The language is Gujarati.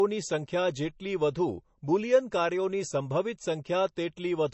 સંખ્યા જેટલી વધુ, બુલિયન કાર્યોની સંભવિત સંખ્યા તેટલી વધુ.